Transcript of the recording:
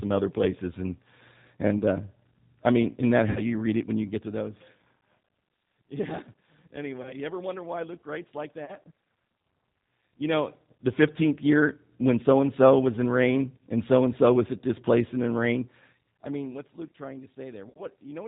some other places. And, and uh, I mean, isn't that you read it when you get to those? yeah. Anyway, you ever wonder why Luke writes like that? You know, the 15th year when so and so was in reign, and so and so was at this place and in reign I mean, what's Luke trying to say there? Well, what, you know what